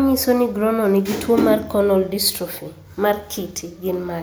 manyiso ni Groenouw nigi tuo mar "corneal dystrophy" mar kit I gin mage?